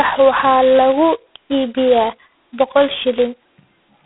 waxaa lagu iibiyaa boqol shilin